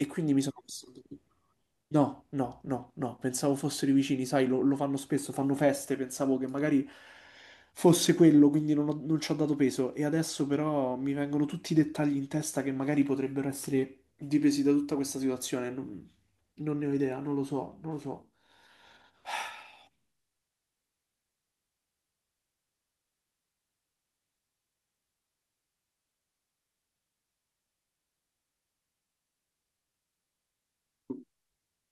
e quindi mi sono messo a dormire. No, no, no, no, pensavo fossero i vicini, sai, lo, lo fanno spesso, fanno feste, pensavo che magari fosse quello, quindi non, ho- non ci ho dato peso. E adesso però mi vengono tutti i dettagli in testa che magari potrebbero essere dipesi da tutta questa situazione. Non, non ne ho idea, non lo so, non lo so.